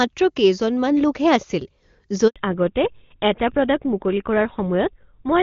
মাত্ৰ কেইজনমান লোকহে আছিল য'ত আগতে এটা প্ৰডাক্ট মুকলি কৰাৰ সময়ত মই